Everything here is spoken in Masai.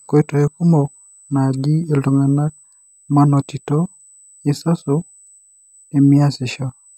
nkoitoi kumok najo iltungana manotito asasu nemiasisho.